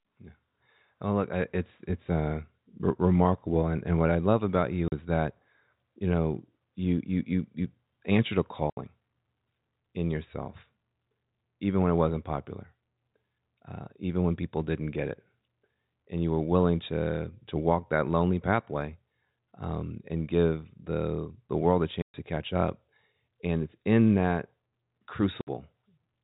Yeah. Oh, look, it's, it's uh, r- remarkable. And, and what I love about you is that, you know, you, you, you, you answered a calling in yourself, even when it wasn't popular, uh, even when people didn't get it. And you were willing to, to walk that lonely pathway um, and give the the world a chance to catch up. And it's in that crucible